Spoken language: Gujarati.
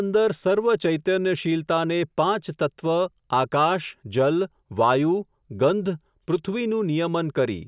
અંદર સર્વ ચૈતન્યશીલતાને પાંચતત્વ આકાશ, જલ, વાયુ, ગંધ, પૃથ્વીનું નિયમન કરી.